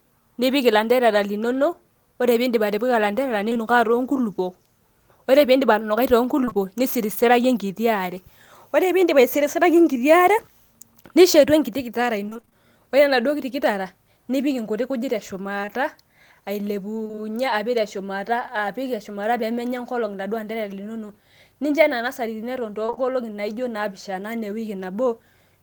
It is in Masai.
nipik ilanterara linonok, ore pee idip atipika ilanterara, ninukaa too nkulupuok, ore pee idip atunukai too nkulupuok, nisirisiraki enkiti are, ore pee idip aisirisiraki enkiti are. nishetu enkiti kitara ino. ore enaduoo kiti kitara, nipik inkujit te shumata ailepuunye ,apik inkujit te shumata, apik te shumata pee menya enkolong iladuoo anterera,,linonok nincho kula anterara linonok eton ewiki anaa inkolongi naapishana.